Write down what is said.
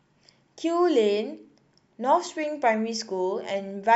Kew Lane North Spring Primary School and